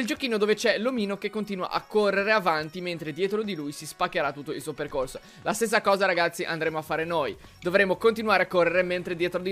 il giochino dove c'è l'omino che continua a correre avanti mentre dietro di lui si spaccherà tutto il suo percorso La stessa cosa ragazzi andremo a fare noi Dovremo continuare a correre mentre dietro di